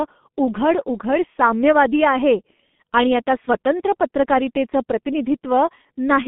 उघडउघड साम्यवादी आहे आणि आता स्वतंत्र पत्रकारितेचं प्रतिनिधित्व नाही